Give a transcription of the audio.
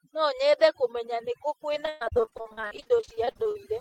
No nyende kũmenya nĩ kũ kwĩna mathoko ma indo cia ndũire.